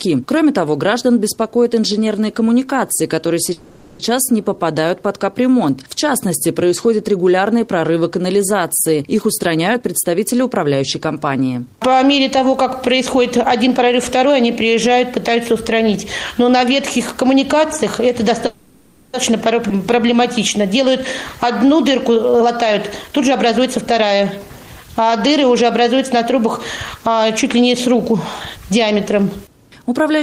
Кроме того, граждан беспокоят инженерные коммуникации, которые сейчас не попадают под капремонт. В частности, происходят регулярные прорывы канализации приватизации. Их устраняют представители управляющей компании. По мере того, как происходит один прорыв, второй, они приезжают, пытаются устранить. Но на ветхих коммуникациях это достаточно порой проблематично. Делают одну дырку, э, латают, тут же образуется вторая. А дыры уже образуются на трубах а, чуть ли не с руку диаметром. Управляющая